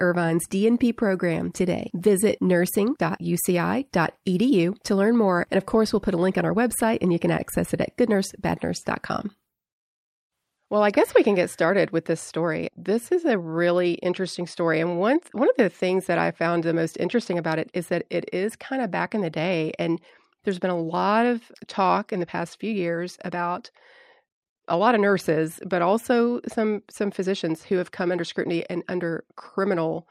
Irvine's DNP program today. Visit nursing.uci.edu to learn more and, of course, course, we'll put a link on our website and you can access it at goodnursebadnurse.com. Well, I guess we can get started with this story. This is a really interesting story. And one, one of the things that I found the most interesting about it is that it is kind of back in the day. And there's been a lot of talk in the past few years about a lot of nurses, but also some, some physicians who have come under scrutiny and under criminal